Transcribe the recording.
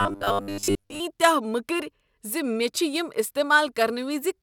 كمرٕ چھ تیٖتیٛاہ مٔکٕرۍ ز مےٚ چھ یم استعمال کرنہٕ وِزِ